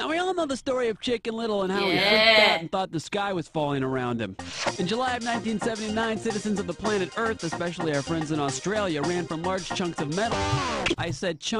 Now we all know the story of Chicken Little and how yeah. he freaked out and thought the sky was falling around him. In July of 1979, citizens of the planet Earth, especially our friends in Australia, ran from large chunks of metal. I said